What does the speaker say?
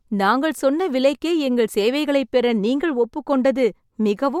நாங்கள் சொன்ன விலைக்கே எங்கள் சேவைகளை பெற நீங்கள் ஒப்புக்கொண்டது மிகவும்